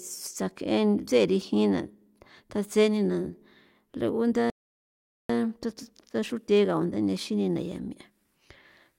sank'e tse rijina ndatse nena rogunda toxruthe gaunda nexin nina ya mi